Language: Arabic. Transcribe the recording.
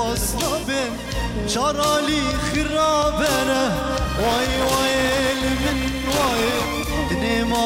باز نابه چارالی نه وای وای لمن وای دنیم او